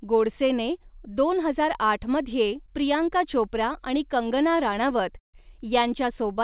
गोडसेने दोन हजार आठमध्ये प्रियांका चोप्रा आणि कंगना राणावत यांच्यासोबत